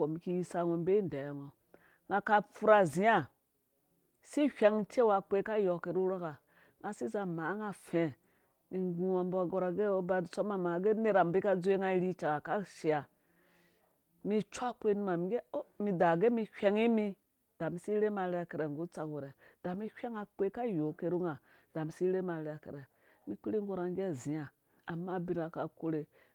nukpomiki yisa ngɔ deyiwa ngɔ nga ka pfurha zai si wheng cewa akpee ka yoo ke rhu rhɔka nga si za amga dɛɛ igu mbɔ gorha agɛ abasɔma mum gɛ nerha mbi ka dzowe nga rhi icangha va shea mi cu akpe num ha ngge oh da gɛ mi wheng nimi da mi wheng akpee ka yɔɔke rhu nga da misi rherhum arherha kerhɛ mi kpurhi gɔrh nga nggaae azia amma ubin nga ka korhe